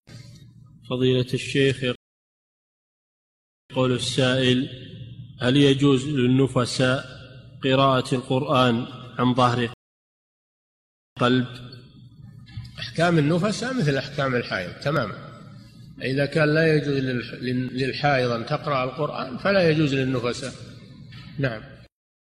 فضيلة الشيخ يقول السائل هل يجوز للنفساء قراءة القرآن عن ظهر قلب؟ أحكام النفساء مثل أحكام الحائض تماما إذا كان لا يجوز للحائض أن تقرأ القرآن فلا يجوز للنفساء نعم